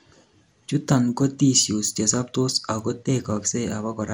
chuton ko tissues chesobtos agotekogsei abakora